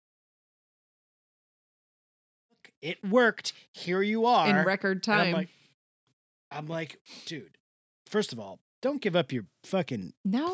that you'll want to come back to me." And look, it worked. Here you are in record time. And I'm like, I'm like, dude. First of all, don't give up your fucking no.